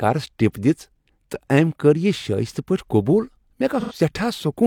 اہلکارس ٹپ دژ تہٕ أمۍ کٔر یہ شایستہ پٲٹھۍ قبوٗل، مےٚ گوٚو سیٹھا سکون